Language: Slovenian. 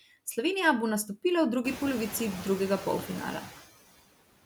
Slovenija bo nastopila v drugi polovici drugega polfinala.